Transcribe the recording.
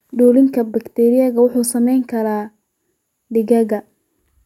Dulinka bakteeriyada waxay saameyn kartaa digaagga.